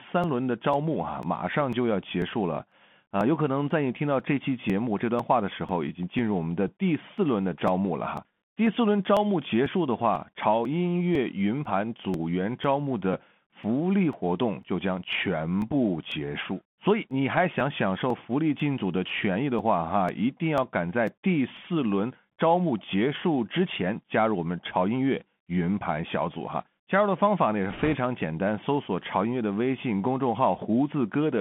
三轮的招募啊，马上就要结束了啊，有可能在你听到这期节目这段话的时候，已经进入我们的第四轮的招募了哈。第四轮招募结束的话，潮音乐云盘组员招募的福利活动就将全部结束。所以，你还想享受福利进组的权益的话，哈，一定要赶在第四轮招募结束之前加入我们潮音乐云盘小组哈。加入的方法呢也是非常简单，搜索潮音乐的微信公众号“胡子哥的